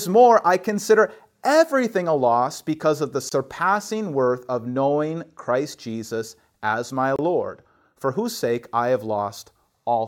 more, I consider everything a loss because of the surpassing worth of knowing Christ Jesus as my Lord, for whose sake I have lost all